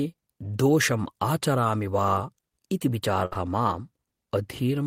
दोषम् आचरामि वा इति विचारः माम् अधीरं